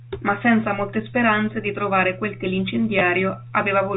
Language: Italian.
Ma senza molte speranze di trovare quel che l'incendiario aveva voluto